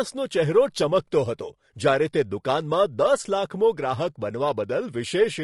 માણસનો ચહેરો ચમકતો હતો જ્યારે તે દુકાનમાં દસ લાખમો ગ્રાહક બનવા બદલ વિશેષ